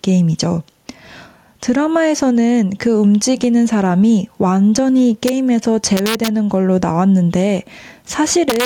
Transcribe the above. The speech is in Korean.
게임이죠. 드라마에서는 그 움직이는 사람이 완전히 게임에서 제외되는 걸로 나왔는데 사실은